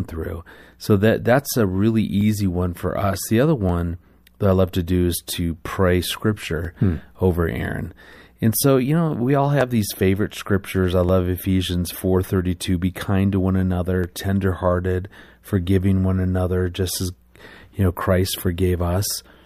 through. So that that's a really easy one for us. The other one that I love to do is to pray scripture hmm. over Erin. And so, you know, we all have these favorite scriptures. I love Ephesians 4:32, be kind to one another, tenderhearted, forgiving one another, just as you know Christ forgave us